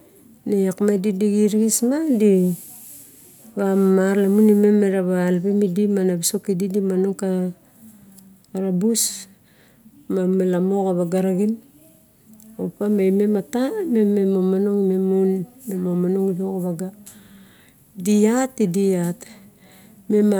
Ne iak miang di di xirixis muabg di va malamun emem ta valivim idi a na vusok ki di du monong a karabus ma malamo xa vaga raxin. Opa ma men ata mem me momonongd mem mon, me momonong re a vaga, idi iat idi iat mem